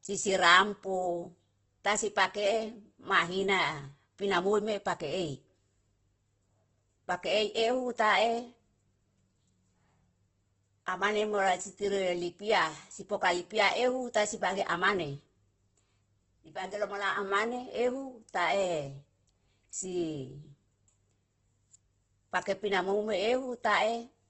sisirampu tasipake mahina pinamui me pake ei, pake ei ehu tae amane mora siterue lipia si poka lipia ehu tasibagi amane ibagi lomala amane ehu tae si pake pinamumu ehu tae.